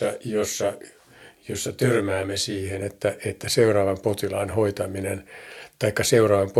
jossa, jossa törmäämme siihen, että, että seuraavan potilaan hoitaminen tai seuraavan